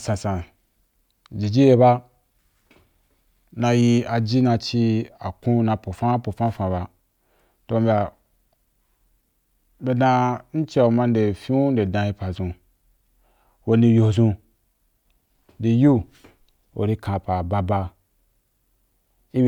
sansan, jiji ye ba na yi aji na ci akun na pofa pofa fa ba toh bya be dan ncia u ma nde fin’u de danyi pazun, weni yo zun di yu uri kan pa baba i